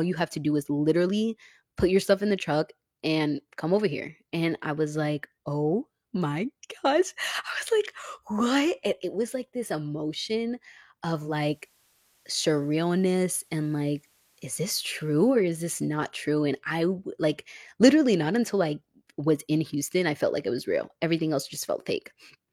you have to do is literally put your stuff in the truck and come over here. And I was like, Oh my gosh. I was like, What? And it was like this emotion of like, surrealness and like is this true or is this not true and i like literally not until i was in houston i felt like it was real everything else just felt fake